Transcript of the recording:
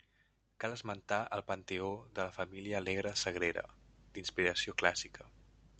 Cal esmentar el panteó de la família Alegre de Sagrera, d'inspiració clàssica.